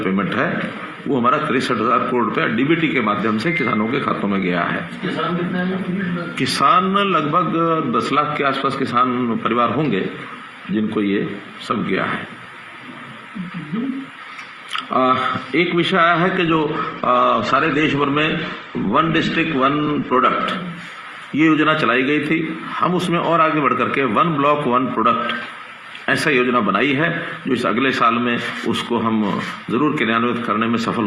payment है वो हमारा तिरसठ हज़ार करोड़ रुपया डीबीटी के माध्यम से किसानों के खातों में गया है किसान लगभग दस लाख के आसपास किसान परिवार होंगे जिनको ये सब गया है आ, एक विषय आया है कि जो आ, सारे देश भर में वन डिस्ट्रिक्ट वन प्रोडक्ट ये योजना चलाई गई थी हम उसमें और आगे बढ़ करके वन ब्लॉक वन प्रोडक्ट ऐसा योजना बनाई है जो इस अगले साल में उसको हम ज़रूर क्रियान्वित करने में सफल